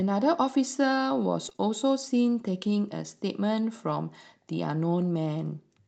another officer was also seen taking a statement from the unknown man